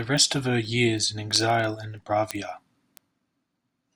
rest of her years in exile in Bavaria.